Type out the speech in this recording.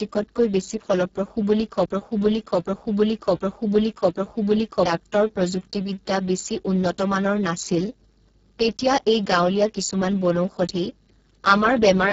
বেছি ফলপ্ৰসু বুলি ক'ব ডাক্টৰ প্ৰযুক্তিবিদ্যা বেছি উন্নতমানৰ নাছিল তেতিয়া এই গাঁৱলীয়া কিছুমান বনৌষধেই আমাৰ বেমাৰ